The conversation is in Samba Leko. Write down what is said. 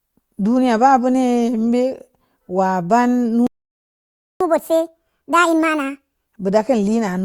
duniya ba bu nii mbe’ wa ban nu gə si da en mana'a buda gan lina